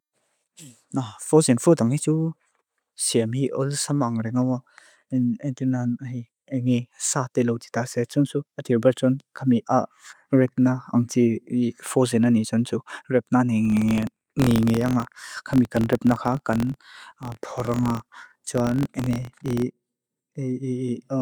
Fóxin fó dang i txu siam hi ol sám áng rengawák. Entunan e ngí sáté lóchitá sé txunsú. Atiribát txun kami a rep na áng txu fóxin áni txun txu. Rep nani ngí ngí áng á. Kami kan rep na ká kan póráng á. Txuan e ngí.